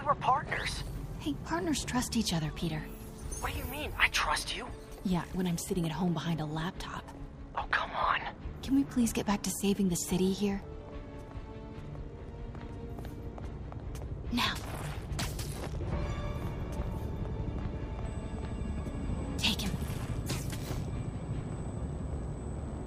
each other, Peter. What do you mean? I trust you? Yeah, when I'm sitting at home behind a laptop. Oh, come on. Can we please get back to saving the city here? Now.